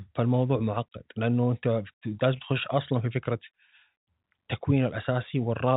فالموضوع معقد لانه انت لازم تخش اصلا في فكره التكوين الاساسي والرابط